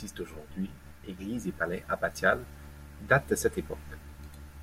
aujourd’hui, église et palais abbatial, datent de cette époque.